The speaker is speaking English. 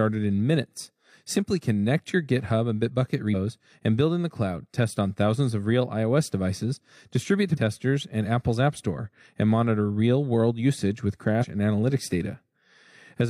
started in minutes. Simply connect your GitHub and Bitbucket repos and build in the cloud, test on thousands of real iOS devices, distribute to testers and Apple's App Store, and monitor real world usage with crash and analytics data. As